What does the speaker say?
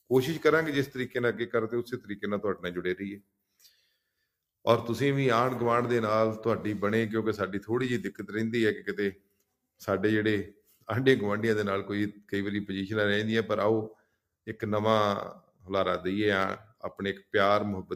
ਕੋਸ਼ਿਸ਼ ਕਰਾਂਗੇ ਜਿਸ ਤਰੀਕੇ ਨਾਲ ਅੱਗੇ ਕਰਦੇ ਉਸੇ ਤਰੀਕੇ ਨਾਲ ਤੁਹਾਡੇ ਨਾਲ ਜੁੜੇ ਰਹੀਏ ਔਰ ਤੁਸੀਂ ਵੀ ਆਣ ਗਵਾਂਡ ਦੇ ਨਾਲ ਤੁਹਾਡੀ ਬਣੇ ਕਿਉਂਕਿ ਸਾਡੀ ਥੋੜੀ ਜੀ ਦਿੱਕਤ ਰਹਿੰਦੀ ਹੈ ਕਿ ਕਿਤੇ ਸਾਡੇ ਜਿਹੜੇ ਆਂਡੇ ਗਵਾਂਡੀਆਂ ਦੇ ਨਾਲ ਕੋਈ ਕਈ ਵਾਰੀ ਪੋਜੀਸ਼ਨਾਂ ਰਹਿੰਦੀਆਂ ਪਰ ਆਓ ਇੱਕ ਨਵਾਂ ਹੁਲਾਰਾ ਦਈਏ ਆਪਣੇ ਇੱਕ ਪਿਆਰ ਮੁਹੱਬਤ